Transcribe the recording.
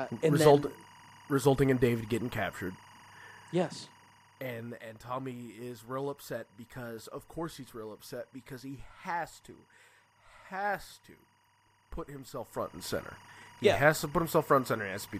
and result, then... resulting in David getting captured. Yes. And and Tommy is real upset because of course he's real upset because he has to has to put himself front and center. He yeah. has to put himself front and center. He has to be